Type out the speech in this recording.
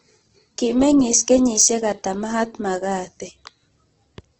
Kimeng'iis kenyisiek ata Mahatma Gandhi